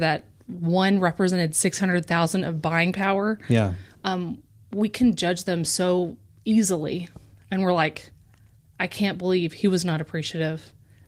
that one represented 600,000 of buying power. Yeah. Um, we can judge them so easily. And we're like, I can't believe he was not appreciative.